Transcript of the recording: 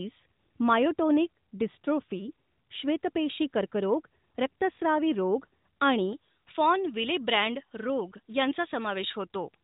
Myotonic dystrophy, श्वेतपेशी कर्करोग, रक्तस्त्रावी रोग आणि फॉन विलेब्रँड रोग यांचा समावेश होतो.